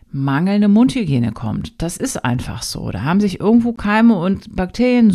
mangelnde Mundhygiene kommt. Das ist einfach so. Da haben sich irgendwo Keime und Bakterien